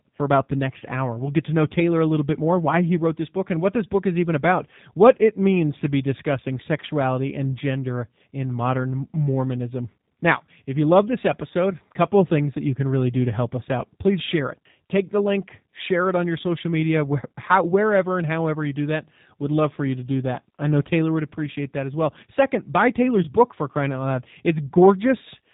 for about the next hour. We'll get to know Taylor a little bit more, why he wrote this book, and what this book is even about, what it means to be discussing sexuality and gender in modern Mormonism. Now, if you love this episode, a couple of things that you can really do to help us out. Please share it. Take the link, share it on your social media, where, how, wherever and however you do that. Would love for you to do that. I know Taylor would appreciate that as well. Second, buy Taylor's book for crying out loud. It's gorgeous.